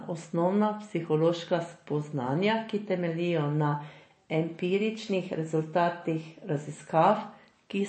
osnovna psihološka spoznanja, ki temeljijo na empiričnih rezultatih raziskav, ki